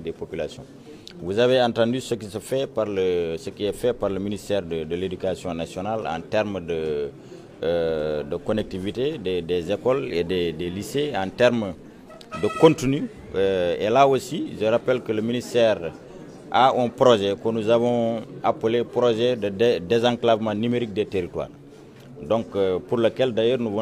des populations. Vous avez entendu ce qui, est fait par le ministère de, l'Éducation nationale en termes de, euh, connectivité des, écoles et des, lycées, en termes de contenu. Euh, et là aussi, je rappelle que le ministère a un projet que nous avons appelé projet de désenclavement numérique des territoires. Donc, euh, pour lequel d'ailleurs nous